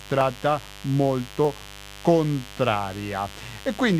dimostrata molto contraria. E quindi